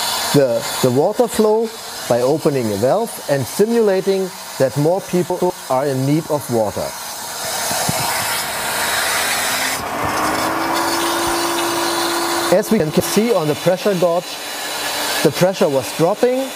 the, the water flow by opening a valve and simulating that more people are in need of water. As we can see on the pressure gauge, the pressure was dropping.